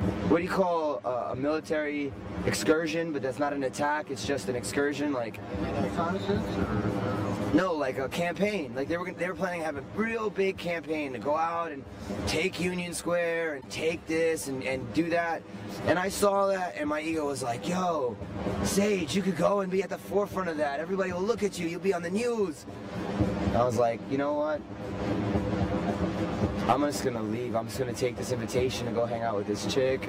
what do you call uh, a military excursion? But that's not an attack. It's just an excursion, like reconnaissance or. Uh? No, like a campaign. Like they were they were planning to have a real big campaign to go out and take Union Square and take this and, and do that. And I saw that and my ego was like, yo, Sage, you could go and be at the forefront of that. Everybody will look at you. You'll be on the news. And I was like, you know what? I'm just gonna leave. I'm just gonna take this invitation to go hang out with this chick